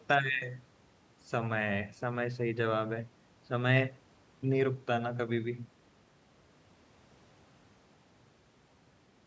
है समय समय सही जवाब है समय नहीं रुकता ना कभी भी